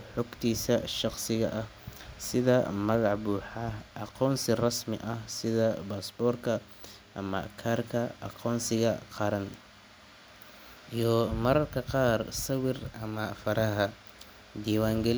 xogtiisa shaqsiga ah sida magac buuxa, aqoonsi rasmi ah sida baasaboorka ama kaarka aqoonsiga qaran, iyo mararka qaar sawir ama faraha. Diiwaangelintan